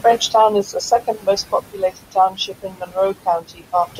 Frenchtown is the second most-populated township in Monroe County after